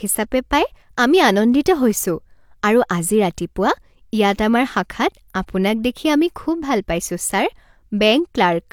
হিচাপে পাই আমি আনন্দিত হৈছোঁ আৰু আজি ৰাতিপুৱা ইয়াত আমাৰ শাখাত আপোনাক দেখি আমি খুব ভাল পাইছোঁ ছাৰ! Bank clerk